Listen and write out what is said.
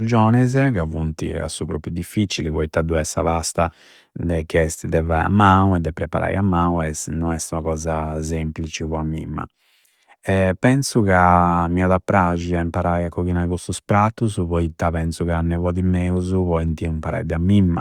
cugurgionese, ca funti a su propriu difficili poitta du è sa pasta che esti de fai a mau e de preparai a mau e non esti ua cosa semplici po a mimma. Penzu ca m'iada a prasci a imparai a cochinai custus prattusu, poitta penzu ca i nepodis meusu poiniti imparai de a mimma